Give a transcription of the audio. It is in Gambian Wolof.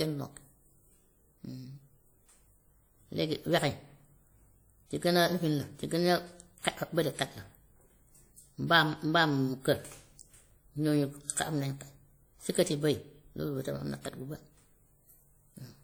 kenn du nokki léegi wexeñ ki gën a kii la ki gën a xet bari xet la, mbaam mbaam kër ñooñu xet nañ, siketi bëy loolu tam am na xet gu bon.